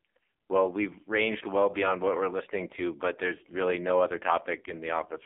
Well, we've ranged well beyond what we're listening to, but there's really no other topic in the office